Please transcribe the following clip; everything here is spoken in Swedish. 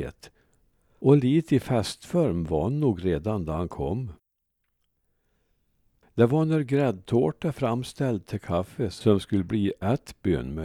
Och lite i festform var han nog redan då han kom. Det var när gräddtårta framställd till kaffe som skulle bli ett bönmöt.